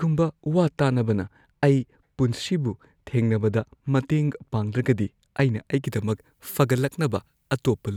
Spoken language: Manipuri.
ꯀꯔꯤꯒꯨꯝꯕ ꯋꯥ ꯇꯥꯅꯕꯅ ꯑꯩ ꯄꯨꯟꯁꯤꯕꯨ ꯊꯦꯡꯅꯕꯗ ꯃꯇꯦꯡ ꯄꯥꯡꯗ꯭ꯔꯒꯗꯤ ꯑꯩꯅ ꯑꯩꯒꯤꯗꯃꯛ ꯐꯒꯠꯂꯛꯅꯕ ꯑꯇꯣꯞꯄ